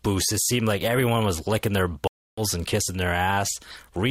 boosts. It seemed like everyone was licking their balls and kissing their ass.